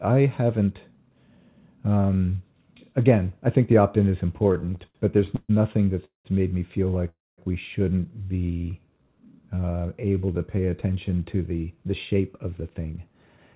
I haven't um, again, I think the opt in is important, but there's nothing that's made me feel like we shouldn't be uh, able to pay attention to the, the shape of the thing.